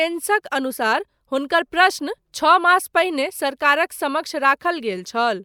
जॉर्गेनसक अनुसार, हुनकर प्रश्न, छओ मास पहिने, सरकारक समक्ष राखल गेल छल।